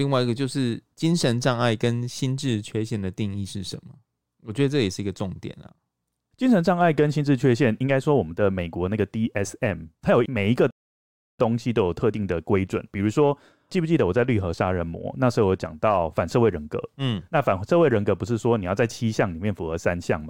另外一个，就是精神障碍跟心智缺陷的定义是什么？我觉得这也是一个重点啊。精神障碍跟心智缺陷，应该说我们的美国那个 DSM，它有每一个东西都有特定的规准。比如说，记不记得我在绿河杀人魔那时候有讲到反社会人格？嗯，那反社会人格不是说你要在七项里面符合三项